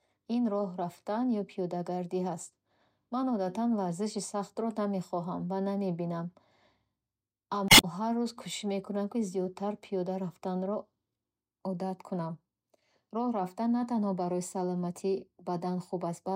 Ин роҳ рафтан ё пиёдагардӣ аст. Ман одатан варзиши сахтро намехонам ва намебинам, аммо ҳар рӯз кӯшиш мекунам, ки зиёдтар пиёда рафтанро одат кунам. Роҳ рафтан на танҳо барои саломатии бадан хуб аст,